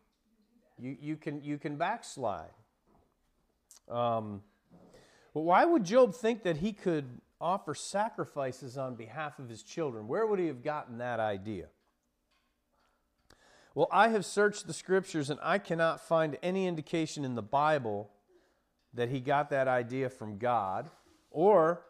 you, you, can, you can backslide. Um, but why would Job think that he could offer sacrifices on behalf of his children? Where would he have gotten that idea? Well, I have searched the scriptures and I cannot find any indication in the Bible that he got that idea from God or